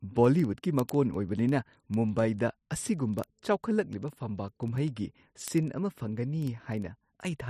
ꯕꯣꯂꯤꯋꯨꯗꯀꯤ ꯃꯀꯣꯟ ꯑꯣꯏꯕꯅꯤꯅ ꯃꯨꯝꯕꯥꯏꯗ ꯑꯁꯤꯒꯨꯝꯕ ꯆꯥꯎꯈꯠꯂꯛꯂꯤꯕ ꯐꯝꯕꯥꯛ ꯀꯨꯝꯍꯩꯒꯤ ꯁꯤꯟ ꯑꯃ ꯐꯪꯒꯅꯤ ꯍꯥꯏꯅ ꯑꯩ